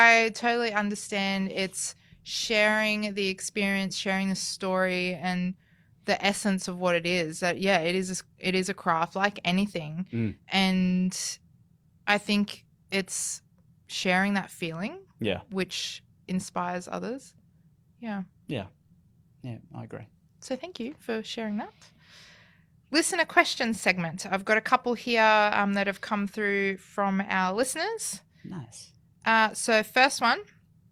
I totally understand. It's sharing the experience, sharing the story, and the essence of what it is. That yeah, it is. A, it is a craft like anything, mm. and I think it's sharing that feeling. Yeah. Which inspires others. Yeah. Yeah. Yeah, I agree. So thank you for sharing that listener question segment. I've got a couple here um, that have come through from our listeners. Nice. Uh, so, first one